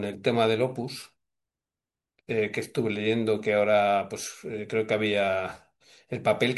el tema del Opus, eh, que estuve leyendo que ahora, pues eh, creo que había el papel